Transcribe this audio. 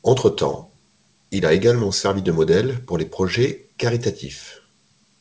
Entre-temps, il a également servi de modèle pour des projets caritatifs.